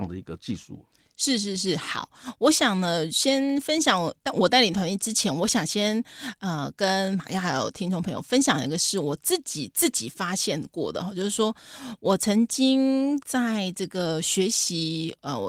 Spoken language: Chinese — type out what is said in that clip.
样的一个技术？是是是，好，我想呢，先分享。但我带领团队之前，我想先呃，跟马燕还有听众朋友分享一个，是我自己自己发现过的哈，就是说我曾经在这个学习呃，我